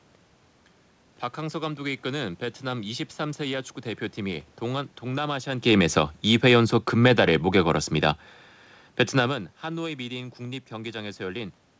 박항서 감독이 이끄는 베트남 23세 이하 축구 대표팀이 동남아시안 게임에서 2회 연속 금메달에 목에 걸었습니다. 베트남은 하노이 미린 국립 경기장에서 열린